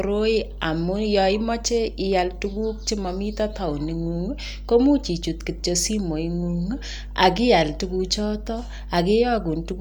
koroi amu yoimoche ial tuguk chemomito taoningung, komuch ichut kityo simoingung ak ial tuguchoto ak kiyogun